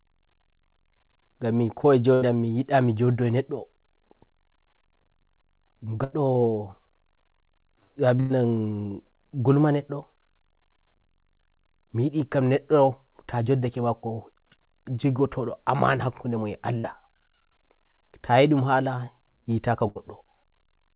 ngam min ko a njonde am mi yida mi joddo a neddongadowo abinan ngulma neddomi yidi ngam neddo ta njodda ke a makongadoto ndo amana hakkude mun eh Allahta nyidun hala nyitaka ngoddoko